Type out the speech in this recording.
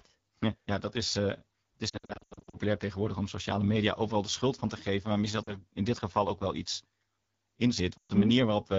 Ja, dat is. Uh, het is inderdaad wel populair tegenwoordig om sociale media overal de schuld van te geven. Maar misschien er in dit geval ook wel iets in zit. de mhm. manier waarop we